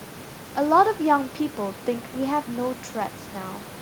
a lot of young people think we have no threats now